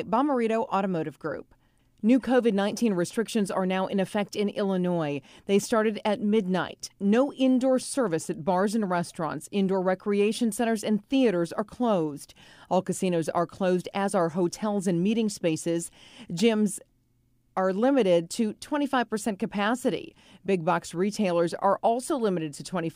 Bomarito Automotive Group. New COVID 19 restrictions are now in effect in Illinois. They started at midnight. No indoor service at bars and restaurants, indoor recreation centers, and theaters are closed. All casinos are closed, as are hotels and meeting spaces. Gyms, are limited to 25% capacity. Big box retailers are also limited to